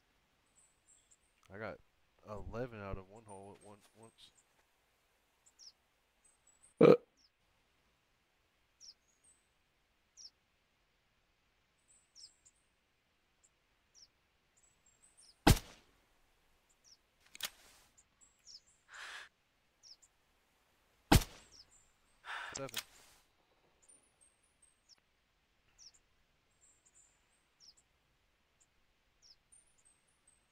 I got 11 out of one hole at once. seven.